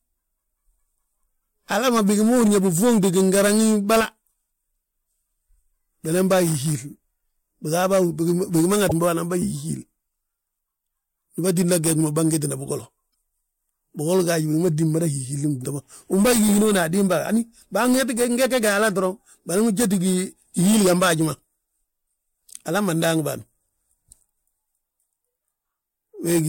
hala ma bigi ma húrin yaa bifuuŋti, gingaraŋi bala, bi ba wi hihiil; Biga wi, bigi ma ŋatim bo anan ba hihiil, ndi bâtinna gee mo bâgina bigolo, bigoli gaaj bigi ma nti mada hihiili gbúuta ma; Wi baa ggí hinooni a dimba hani, baa gege hala doroŋ banan jeti gihiili gembe haji ma, alam ma ndaangi bâan, wee gí